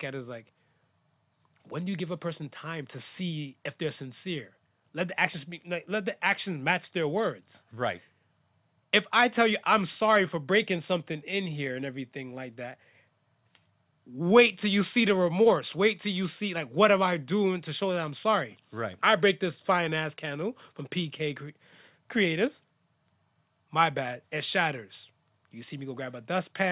at it as like, when do you give a person time to see if they're sincere? Let the actions be. Like, let the actions match their words. Right if I tell you I'm sorry for breaking something in here and everything like that, wait till you see the remorse. Wait till you see like what am I doing to show that I'm sorry. Right. I break this fine ass candle from PK Cre- Creatives. My bad. It shatters. You see me go grab a dustpan.